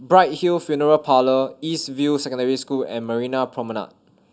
Bright Hill Funeral Parlour East View Secondary School and Marina Promenade